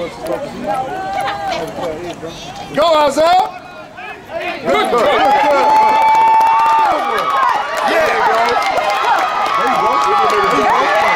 Go, Isaiah. Good cut. Good cut. Yeah, bro. They want to